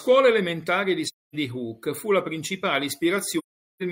scuola elementare di Sandy Hook fu la principale ispirazione il